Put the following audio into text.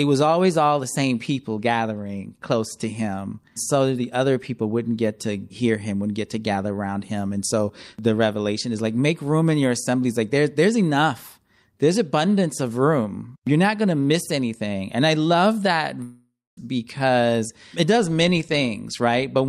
it was always all the same people gathering close to him so the other people wouldn't get to hear him wouldn't get to gather around him and so the revelation is like make room in your assemblies like there's there's enough there's abundance of room you're not going to miss anything and i love that because it does many things right but